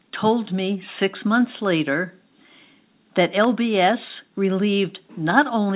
told me six months later that LBS relieved not only